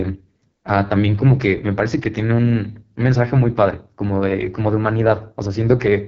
ah, también como que me parece que tiene un, un mensaje muy padre, como de, como de humanidad, o sea, siento que,